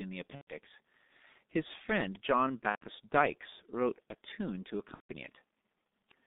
in the appendix, his friend John Bacchus Dykes wrote a tune to accompany it.